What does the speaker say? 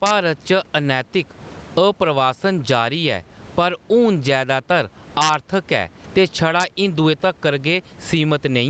भारत च अनैतिक आप्रवासन जारी ऐ पर हून जैदातर आर्थक ऐ ते छड़ा हिंदुएं तक्कर गै सीमत नेईं